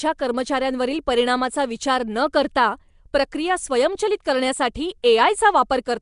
कर्मचाऱ्यांवरील परिणामाचा विचार न करता प्रक्रिया स्वयंचलित करण्यासाठी ए. आय. चा वापर